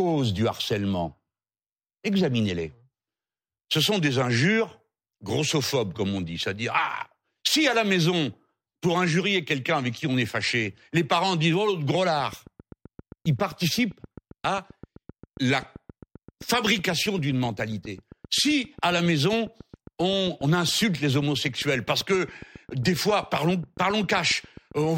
causes du harcèlement, examinez-les. Ce sont des injures grossophobes, comme on dit. C'est-à-dire, ah, si à la maison, pour injurier quelqu'un avec qui on est fâché, les parents disent, oh, l'autre gros lard, ils participent à la fabrication d'une mentalité. Si à la maison, on, insulte les homosexuels parce que des fois, parlons, parlons cash, euh, on